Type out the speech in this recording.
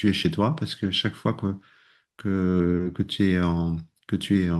tu es chez toi, parce que chaque fois que, que, que tu es en, que tu es